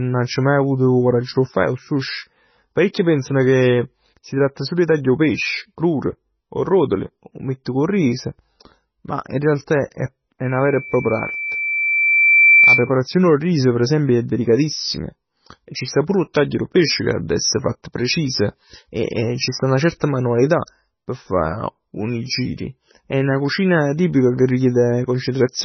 nun aggio maje avuto 'o coraggio d' 'o fa è 'o sushi. Paricchi pensano ca s' tratt sul 'e taglià 'o pesc crur, 'o arrotol, 'o miett cu 'o ris. Ma in realtà è 'na vera e propria arte. 'A preparazione d' 'o riso per esempio è delicatissima. Ci sta pur 'o taglio d' 'o pesce ca adda esse fatta precisa e e ci sta 'na certa manualità p' fa 'o nigiri. È 'na cucina tipica che richiede concentrazione,